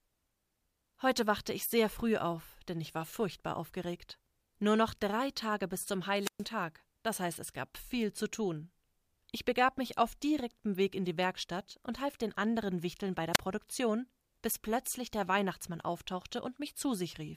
Heute wachte ich sehr früh auf, denn ich war furchtbar aufgeregt. Nur noch drei Tage bis zum heiligen Tag, das heißt es gab viel zu tun. Ich begab mich auf direktem Weg in die Werkstatt und half den anderen Wichteln bei der Produktion, bis plötzlich der Weihnachtsmann auftauchte und mich zu sich rief.